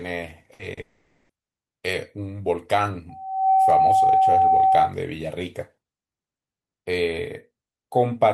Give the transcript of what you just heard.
tienes eh, eh, un volcán famoso, de hecho es el volcán de Villarrica, eh,